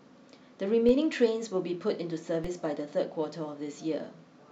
the remaining trains will be put into service by the third quarter of this year